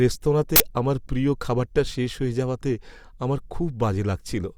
রেস্তোরাঁতে আমার প্রিয় খাবারটা শেষ হয়ে যাওয়াতে আমার খুব বাজে লাগছিলো।